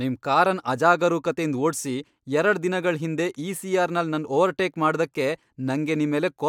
ನಿಮ್ ಕಾರನ್ ಅಜಾಗರೂಕತೆಯಿಂದ್ ಓಡ್ಸಿ ಎರಡ್ ದಿನಗಳ್ ಹಿಂದೆ ಇ, ಸಿ, ಆರ್, ನಲ್ ನನ್ ಓವರ್ಟೇಕ್ ಮಾಡ್ದಕ್ಕೆ ನಂಗೆ ನಿಮ್ಮೆಲೆ